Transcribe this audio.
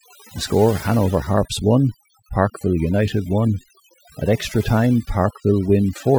The score Hanover Harps 1, Parkville United 1. At extra time, Parkville win 4